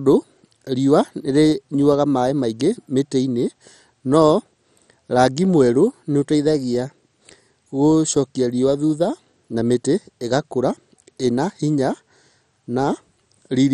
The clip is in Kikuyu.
tondũ riũa rĩnyuaga maaĩ maingĩ mĩtĩ-inĩ, no rangi mwerũ nĩ ũteithagia gũcokia riũa thutha na mĩtĩ ĩgakũra ĩna hinya na rĩrĩ